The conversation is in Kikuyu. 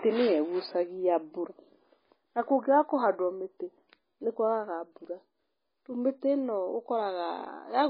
nĩyo ĩgucagia mbura, na kũngĩaga kũhandwo mĩtĩ nĩ kwagaga mbura. Rĩu mĩtĩ ĩno ũkoraga